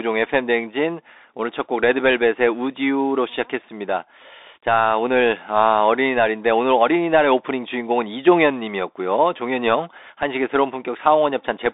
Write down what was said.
조우종 FM 댕진 오늘 첫 곡 레드벨벳의 우디우로 시작했습니다. 자, 오늘, 아, 어린이날인데, 오늘 어린이날의 오프닝 주인공은 이종현 님이었고요. 종현 형, 한식의 새로운 품격 사홍원 협찬 제품